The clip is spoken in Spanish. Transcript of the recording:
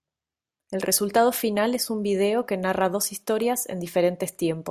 El resultado final es un video que narra dos historias en diferentes tiempos.